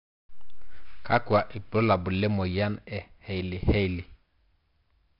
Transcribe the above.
Kakwa ibulabul lemoyian e Hailey Hailey?